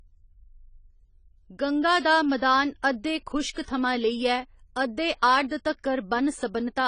गंगा दा मैदान अद्धे खुश्क थमां लेइयै अद्धे आर्द तक्कर बन्न सबन्नता